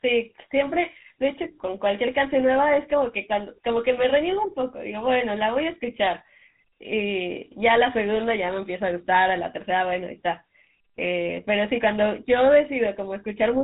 sí. Siempre, de hecho, con cualquier canción nueva es como que cuando, como que me reniego un poco. Digo, bueno, la voy a escuchar Y ya la segunda ya me empieza a gustar, a la tercera, bueno, ahí está. Eh, pero sí, cuando yo decido como escuchar